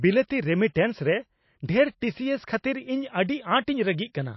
ᱵᱤᱞᱟᱹᱛᱤ ᱨᱮᱢᱤᱴᱮᱱᱥ ᱨᱮ ᱰᱷᱮᱨ ᱴᱤ ᱥᱤ ᱥ ᱠᱷᱟᱹᱛᱤᱨ ᱤᱧ ᱟᱹᱰᱤ ᱟᱸᱴ ᱤᱧ ᱨᱟᱹᱜᱤᱜ ᱠᱟᱱᱟ ᱾